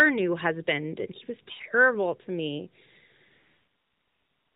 her new husband, and he was terrible to me